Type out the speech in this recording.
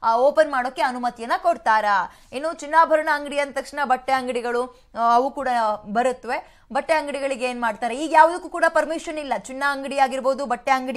open ಮಾಡೋಕ್ಕೆ ಅನುಮತಿಯನ್ನು ಕೊಡ್ತಾರಾ ಇನ್ನು ಚಿನ್ನಾಭರಣ ಅಂಗಡಿ ಅಂದ ತಕ್ಷಣ ಬಟ್ಟೆ ಅಂಗಡಿಗಳು ಅವು ಕೂಡ ಬರುತ್ತವೆ ಬಟ್ಟೆ ಅಂಗಡಿಗಳಿಗೆ ಏನು ಮಾಡ್ತಾರೆ ಈಗ ಯಾವುದಕ್ಕೂ ಕೂಡ ಪರ್ಮಿಷನ್ ಇಲ್ಲ ಚಿನ್ನ ಅಂಗಡಿ ಆಗಿರ್ಬೋದು ಬಟ್ಟೆ